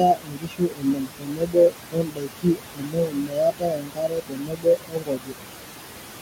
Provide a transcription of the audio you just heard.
nkishu oleng tenebo o ndaiki amu meetae enkare tenebo o nkujit